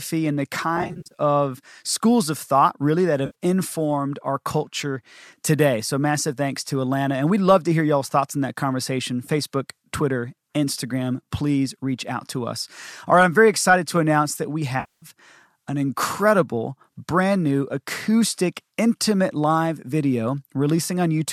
and the kinds of schools of thought, really, that have informed our culture today. So, massive thanks to Alana, and we'd love to hear y'all's thoughts in that conversation. Facebook, Twitter, Instagram. Please reach out to us. All right, I'm very excited to announce that we have an incredible brand new acoustic intimate live video releasing on YouTube